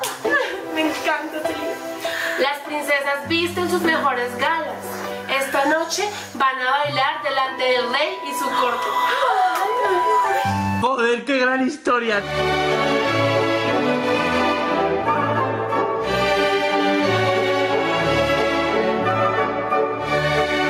Me encanta, Las princesas visten sus mejores galas. Esta noche van a bailar delante del rey y su corte. Joder, qué gran historia.